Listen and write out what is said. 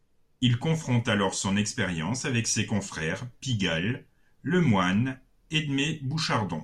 Il confronte alors son expérience avec ses confrères Pigalle, Lemoyne, Edmé Bouchardon.